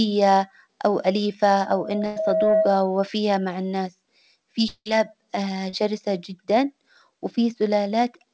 ودية أو أليفة أو إنها صدوجة ووفية مع الناس، في كلاب شرسة جدا، وفي سلالات